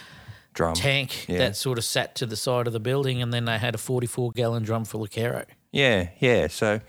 drum tank yeah. that sort of sat to the side of the building, and then they had a 44 gallon drum full of caro. Yeah, yeah. So